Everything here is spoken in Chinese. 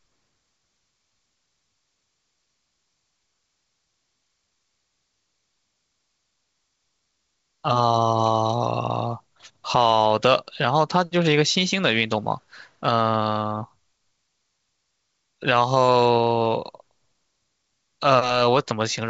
啊。好的，然后它就是一个新兴的运动嘛，嗯、然后呃，我怎么形